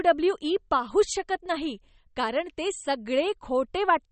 WWE पाहूच शकत नाही. कारण ते सगळे खोटे वाटते.